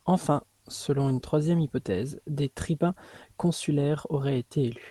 Enfin, selon une troisième hypothèse, des tribuns consulaires auraient été élus.